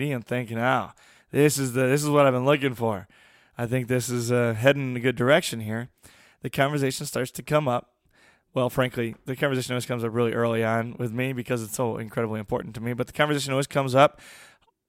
and thinking oh this is the this is what I've been looking for I think this is uh, heading in a good direction here the conversation starts to come up well, frankly, the conversation always comes up really early on with me because it's so incredibly important to me. But the conversation always comes up,